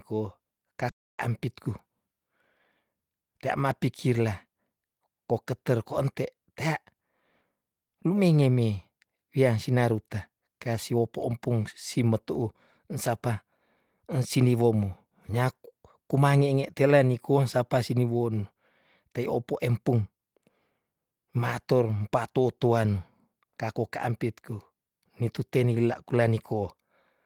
niko kako ampit ku tea ma pikirlah ko keter kwa ente tea lumengeme, weam sina ruta kasi wo opo ompong si metu u ensapa, ensini womu nyaku- kumangenge tela nikong sapa sini won tai opo empung ma atur empatou tuanu kako ka ampit ku nitu te nila kula niko,